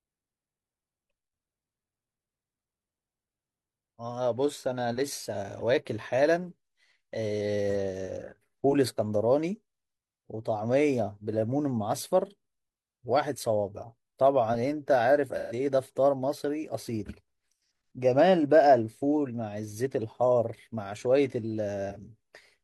اه بص انا لسه واكل حالا آه فول اسكندراني وطعمية بليمون معصفر واحد صوابع طبعا انت عارف ايه ده فطار مصري اصيل جمال بقى الفول مع الزيت الحار مع شوية ال-